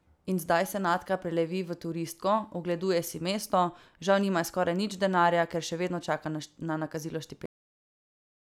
In zdaj se Natka prelevi v turistko, ogleduje si mesto, žal nima skoraj nič denarja, ker še vedno čaka na nakazilo štipendije.